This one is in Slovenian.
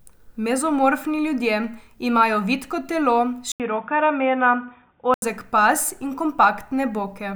Mezomorfni ljudje imajo vitko telo, široka ramena, ozek pas in kompaktne boke.